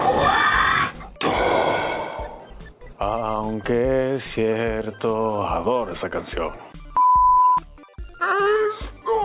Aunque es cierto, adoro esa canción. Estoy